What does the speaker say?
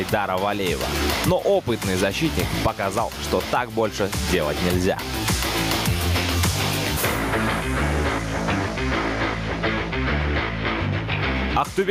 Айдара Валеева. Но опытный защитник показал, что так больше делать нельзя. Ахтубе